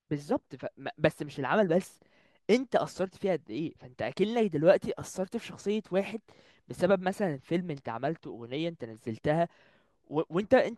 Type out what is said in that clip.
بالظبط ف... م- بس مش العمل بس انت اثرت فيها قد ايه فانت اكنك دلوقتي اثرت في شخصيه واحد بسبب مثلا فيلم انت عملته اغنيه انت نزلتها و... وانت